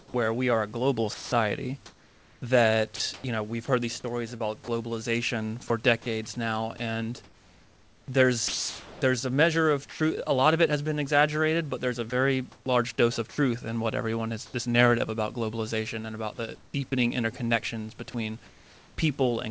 where we are a global society that you know we've heard these stories about globalization for decades now and there's there's a measure of truth a lot of it has been exaggerated but there's a very large dose of truth in what everyone has this narrative about globalization and about the deepening interconnections between people and